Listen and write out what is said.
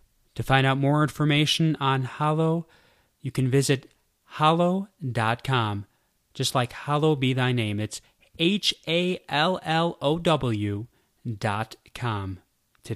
To find out more information on Hallow, you can visit hallow.com. Just like Hallow be thy name, it's H A L L O W dot com.